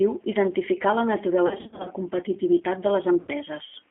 identificar la naturalesa de la competitivitat de les empreses.